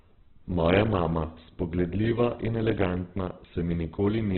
Moja mama, spogledljiva in elegantna, se mi nikoli ni